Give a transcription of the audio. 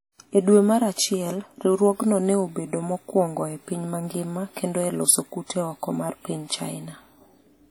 e dwe mar achiel, riwruogno ne obedo mokwongo e piny mangima kendo e loso kute oko mar piny China